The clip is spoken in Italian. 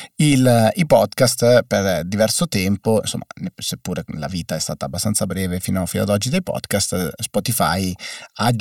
il, i podcast per diverso tempo, insomma, seppure la vita è stata abbastanza breve fino, fino ad oggi dei podcast, Spotify ha